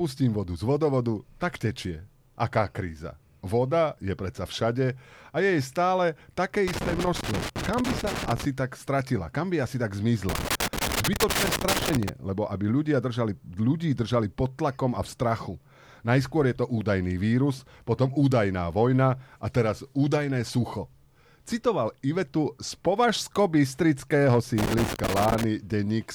pustím vodu z vodovodu, tak tečie. Aká kríza? Voda je predsa všade a je jej stále také isté množstvo. Kam by sa asi tak stratila? Kam by asi tak zmizla? Zbytočné strašenie, lebo aby ľudia držali, ľudí držali pod tlakom a v strachu. Najskôr je to údajný vírus, potom údajná vojna a teraz údajné sucho citoval Ivetu z považsko-bystrického sídliska Lány, denník